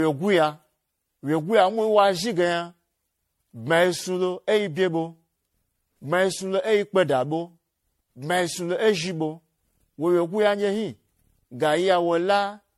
wyeguwa muhni wa zhi ge yna bma yi snulo, e yi bye ɓe bma yi snu lo, eyi kpeda ɓe, bma yi snulo ezhi ɓe, wo wyeguyu nɗye hni, ga iya wo la